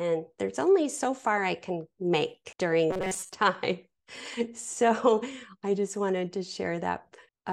and there's only so far I can make during this time. so I just wanted to share that